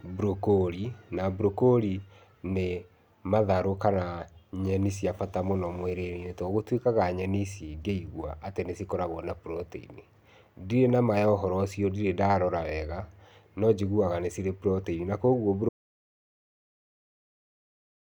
mburokori, na mburokori nĩ matharũ kana nyeni cia bata mũno mwĩrĩinĩ, to gũtuĩkaga nyeni ici ngĩigua atĩ nĩcikoragwo na purotĩini. Ndirĩ nama ya ũhoro ũcio ndirĩ ndarora wega, no njiguaga nĩcirĩ na purotĩini. Na koguo